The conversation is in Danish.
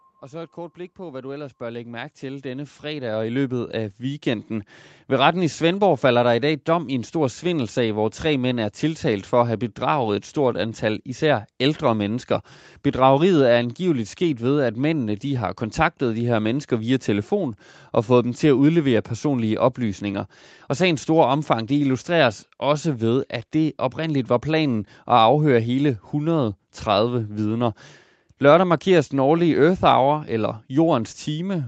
Og så et kort blik på, hvad du ellers bør lægge mærke til denne fredag og i løbet af weekenden. Ved retten i Svendborg falder der i dag dom i en stor svindelsag, hvor tre mænd er tiltalt for at have bedraget et stort antal især ældre mennesker. Bedrageriet er angiveligt sket ved, at mændene de har kontaktet de her mennesker via telefon og fået dem til at udlevere personlige oplysninger. Og sagens store omfang det illustreres også ved, at det oprindeligt var planen at afhøre hele 130 vidner. Lørdag markeres den årlige Earth Hour, eller Jordens Time,